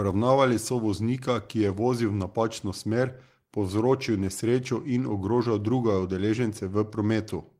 Obravnavali so voznika, ki je vozil v napačno smer, povzročil nesrečo in ogrožal druge udeležence v prometu.